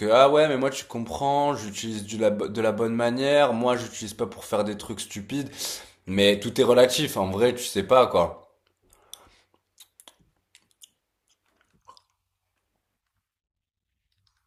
ah ouais, mais moi tu comprends, j'utilise du la- de la bonne manière. Moi, j'utilise pas pour faire des trucs stupides. Mais tout est relatif. En vrai, tu sais pas quoi.